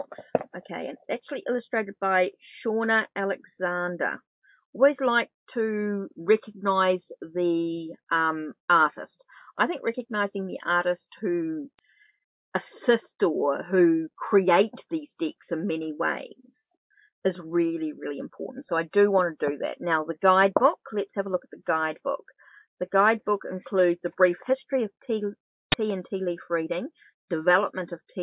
box. Okay, and it's actually illustrated by Shauna Alexander. Always like to recognize the um, artist. I think recognizing the artist who assist or who create these decks in many ways is really, really important. So I do want to do that. Now, the guidebook, let's have a look at the guidebook. The guidebook includes a brief history of tea, tea and tea leaf reading, development of tea